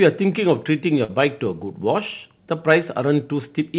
you're thinking of treating your bike to a good wash the price aren't too steep